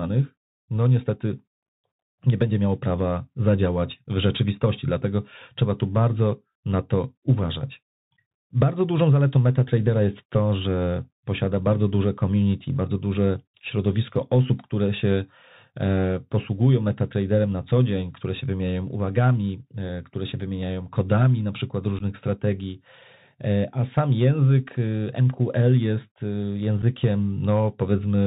wykonanych, no niestety nie będzie miało prawa zadziałać w rzeczywistości. Dlatego trzeba tu bardzo na to uważać. Bardzo dużą zaletą MetaTradera jest to, że posiada bardzo duże community, bardzo duże środowisko osób, które się e, posługują MetaTraderem na co dzień, które się wymieniają uwagami, e, które się wymieniają kodami na przykład różnych strategii. E, a sam język e, MQL jest e, językiem, no powiedzmy,